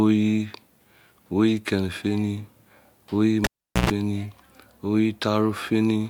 oyi, oyi-kene foni, oyi-maa foni, oyi-